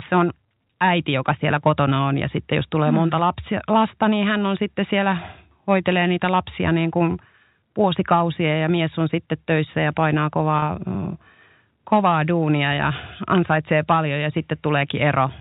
se on äiti, joka siellä kotona on ja sitten jos tulee mm. monta lapsia, lasta, niin hän on sitten siellä, hoitelee niitä lapsia niin kuin – vuosikausia ja mies on sitten töissä ja painaa kovaa, mm, kovaa duunia ja ansaitsee paljon ja sitten tuleekin ero.